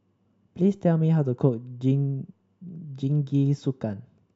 please tell me how to cook Jingisukan